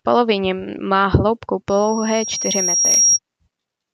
polovině má hloubku pouhé čtyři metry.